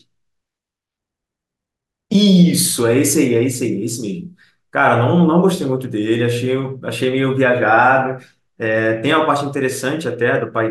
Isso, é esse aí, é esse aí, é esse mesmo. Cara, não, não gostei muito dele, achei, achei meio viajado. É, tem uma parte interessante até do pai